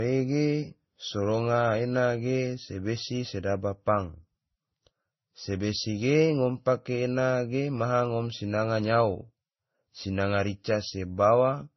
kare ge so ronga ena ge sebesi sedaba pang, sebesi ge ngom pake ena ge maha ngom sinanga nayo, sinanga rica se bawang